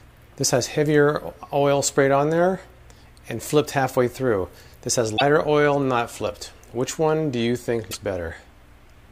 this has heavier oil sprayed on there and flipped halfway through. This has lighter oil, not flipped. Which one do you think better?